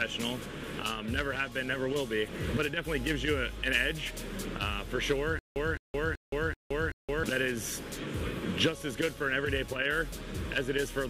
professional, um, never have been, never will be, but it definitely gives you a, an edge uh, for sure. that is just as good for an everyday player as it is for